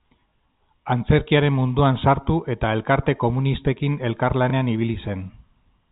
Antzerkiaren munduan sartu, eta elkarte komunistekin elkarlanean ibili zen.